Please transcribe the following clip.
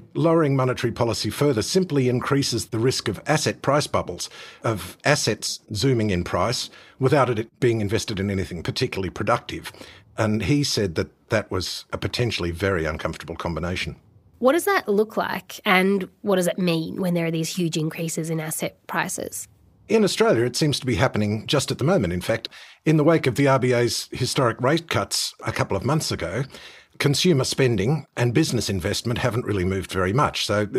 lowering monetary policy further simply increases the risk of asset price bubbles, of assets zooming in price without it being invested in anything particularly productive. And he said that that was a potentially very uncomfortable combination. What does that look like and what does it mean when there are these huge increases in asset prices? In Australia, it seems to be happening just at the moment. In fact, in the wake of the RBA's historic rate cuts a couple of months ago, consumer spending and business investment haven't really moved very much. So